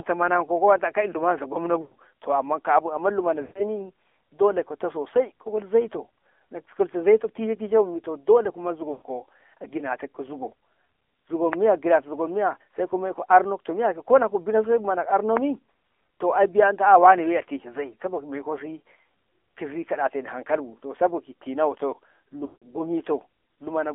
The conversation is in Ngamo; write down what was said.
anta ka manatko ko anta woi luma gomno to amman kaa'a bu to amman luma na mi dole ka tuko sosai ka koli zaito dole kuma a ginate ko zugo zugon miya sai ka kola arnotto ta arno mi to biya anshe ta ta waneye a kola zai sabo ki si kizi kaɗateni hankali bu to sabo ki tina wo'oto luma gomito luma na